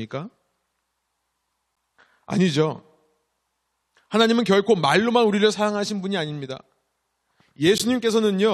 아니죠. 하나님은 결코 말로만 우리를 사랑하신 분이 아닙니다. 예수님께서는요,